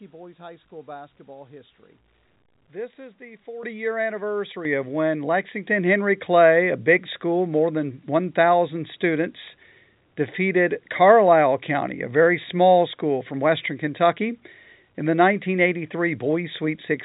boys high school basketball history. This is the 40 year anniversary of when Lexington Henry Clay, a big school, more than 1,000 students, defeated Carlisle County, a very small school from Western Kentucky, in the 1983 Boys Sweet